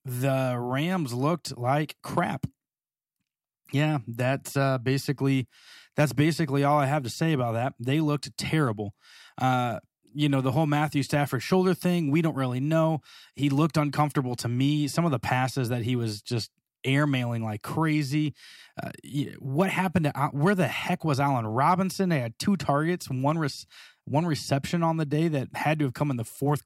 the Rams looked like crap. Yeah, that's uh, basically that's basically all I have to say about that. They looked terrible. Uh, you know, the whole Matthew Stafford shoulder thing, we don't really know. He looked uncomfortable to me. Some of the passes that he was just air mailing like crazy. Uh, what happened to uh, where the heck was Allen Robinson? They had two targets, one res, one reception on the day that had to have come in the fourth